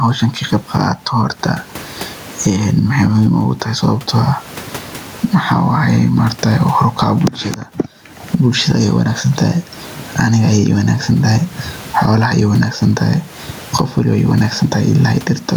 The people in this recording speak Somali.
hooshan ka qeeb Qathatoh horta Ina maxawaye sawabta maxawaye horta wa ujeedah kushaa wanagsantahay Anika ii wanagsantahay, xolaha u wanagsantahay, Qoof walabo u wanagsantahay ila iyo diirtaa